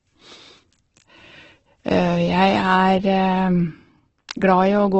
Jeg er glad i å